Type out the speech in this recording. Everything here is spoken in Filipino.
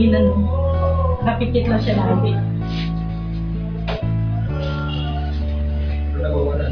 ano? Kapikit lang siya na kapit. Hindi naman